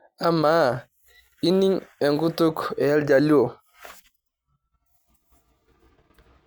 Amaa ining enkutuk oljaluo?